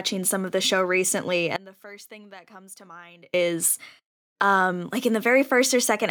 some of the show recently, and the first thing that comes to mind is, um, like in the very first or second